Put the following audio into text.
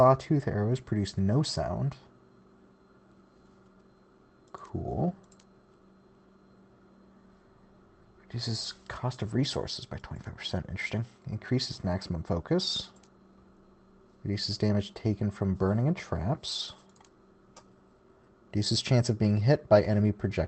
sawtooth arrows produce no sound. Cool. Reduces cost of resources by 25%. Interesting. Increases maximum focus. Reduces damage taken from burning and traps. Reduces chance of being hit by enemy